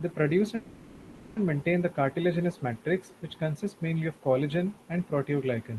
They produce and maintain the cartilaginous matrix, which consists mainly of collagen and proteoglycans.